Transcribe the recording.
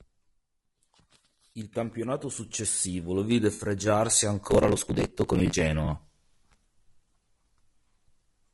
Il campionato successivo lo vide fregiarsi ancora lo scudetto con il Genoa.